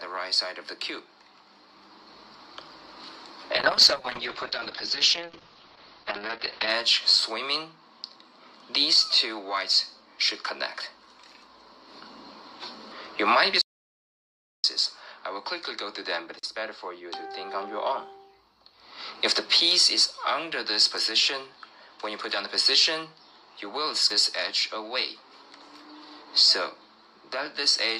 the right side of the cube. And also when you put down the position and let the edge swimming, these two whites should connect. You might be cases. I will quickly go through them, but it's better for you to think on your own. If the piece is under this position, when you put down the position, you will this edge away. So let this edge